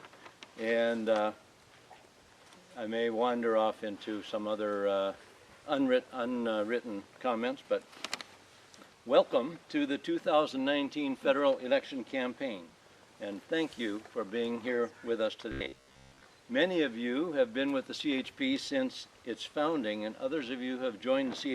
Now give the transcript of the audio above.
and uh, I may wander off into some other uh, unwrit unwritten comments, but welcome to the 2019 federal election campaign, and thank you for being here with us today. Many of you have been with the CHP since its founding, and others of you have joined the